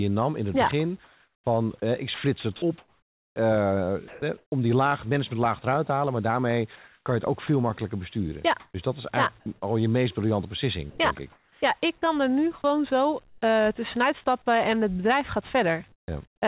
je nam in het begin. Van ik splits het op. om die laag, managementlaag eruit te halen. Maar daarmee kan je het ook veel makkelijker besturen. Ja. Dus dat is eigenlijk al je meest briljante beslissing, denk ik. Ja, ik kan er nu gewoon zo eh, tussenuit stappen en het bedrijf gaat verder. Ja.